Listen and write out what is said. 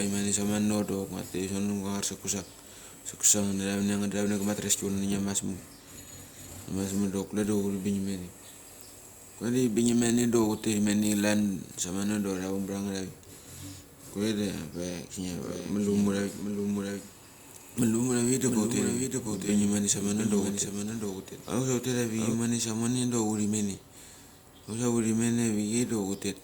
imane samano dok ngua tet ivonosavano da ngua char sa kusak. Nguachar sa kusak da tavaneng anget da tavanenga matreski vana da ngiamas mak dok kule da huri bingimane. Kule da huri bungimane dok hutet imane klan samono da tavang branget avik, kule da ve kisina valpam hutavik. Malpem hutavik da pa hutek ivi huri bing emene samanoda hutek ivi. Auksa hutet avik imone samone dok hutemene, hutemene avichei dok hutet.